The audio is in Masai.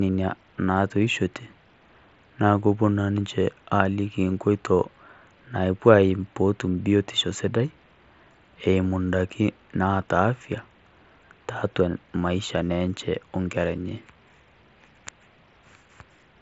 Nena naitiishote, naa kepuo naa ninche aaliki enkoito naapuo aim pee etum biotisho sidai eimu edaiki naata afya tiatua naa Maisha enye o Nkera enye.